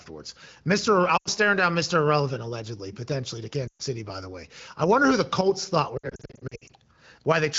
afterwards. Mr. I staring down Mr. Irrelevant allegedly, potentially to Kansas City, by the way. I wonder who the Colts thought were going to take me why they